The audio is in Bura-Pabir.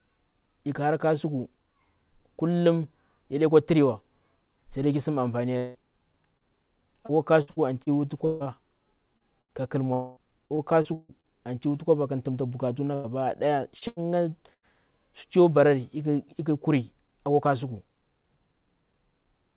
fe khu hara kasuku kullum yaɗena tiriwa, sai ɗe kisim anfani yeri. Akwa kasuku anti wuti koba ka khil mwala, apwa kasuku anti wuti koba katim ta bukatumna gaba daya, shanga sutu yo barari eekhu kuri akwa kasuku